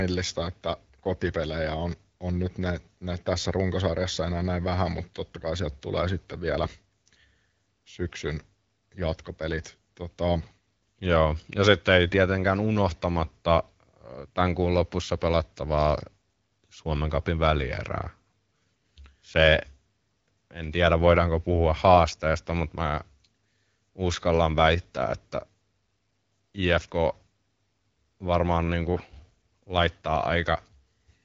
harmillista, että kotipelejä on, on nyt nä- nä- tässä runkosarjassa enää näin vähän, mutta totta kai sieltä tulee sitten vielä syksyn jatkopelit. Tota... Joo, ja sitten ei tietenkään unohtamatta tämän kuun lopussa pelattavaa Suomen kapin välierää. Se, en tiedä voidaanko puhua haasteesta, mutta mä uskallan väittää, että IFK varmaan niin kuin laittaa aika